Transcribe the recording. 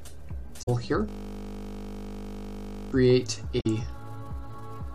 here. create a,